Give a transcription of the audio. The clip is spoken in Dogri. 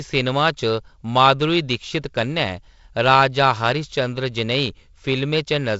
सिनेमा च माधुरी दीक्षित कन्नै राजा हरीश चंद्र जनेही फिल्में च